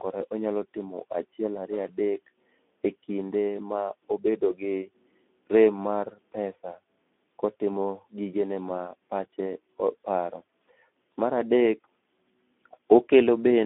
onyalo timo achiel ariyo adek e kinde ma obedi rem mar pesa kotimo gigene ma pache oparo. Mar adek, okelo